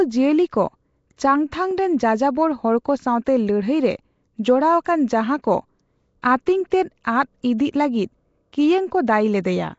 ᱡᱤᱭᱟᱹᱞᱤ ᱠᱚ ᱪᱟᱝᱛᱷᱟᱝ ᱨᱮᱱ ᱡᱟᱡᱟᱵᱚᱨ ᱦᱚᱲᱠᱚ ᱥᱟᱣᱛᱮ ᱞᱟᱹᱲᱦᱟᱹᱭ ᱨᱮ ᱡᱚᱲᱟᱣ ᱟᱠᱟᱱ ᱡᱟᱦᱟᱸ ᱠᱚ ᱟᱸᱛᱤᱧᱚᱛᱮᱫ ᱟᱫ ᱤᱫᱤᱜ ᱞᱟᱹᱜᱤᱫ ᱠᱤᱭᱟᱝ ᱠᱚ ᱫᱟᱹᱭᱤ ᱞᱮᱫᱮᱭᱟ ᱾